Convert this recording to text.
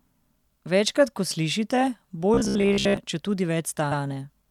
Večkrat ko slišite, bolj zaleže, četudi več stane.